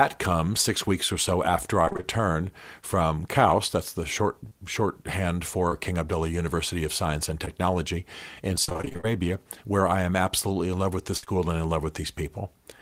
that comes six weeks or so after I return from KAUST, that's the short shorthand for King Abdullah University of Science and Technology in Saudi Arabia, where I am absolutely in love with this school and in love with these people.